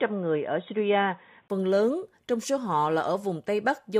người ở Syria, phần lớn trong số họ là ở vùng Tây Bắc do